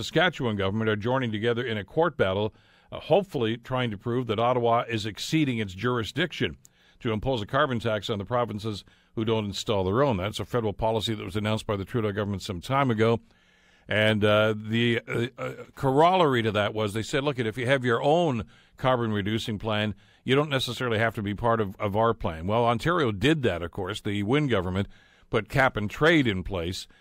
Saskatchewan government are joining together in a court battle, uh, hopefully trying to prove that Ottawa is exceeding its jurisdiction to impose a carbon tax on the provinces who don't install their own. That's a federal policy that was announced by the Trudeau government some time ago. And uh, the uh, uh, corollary to that was they said, look, if you have your own carbon reducing plan, you don't necessarily have to be part of, of our plan. Well, Ontario did that, of course. The Wynne government put cap and trade in place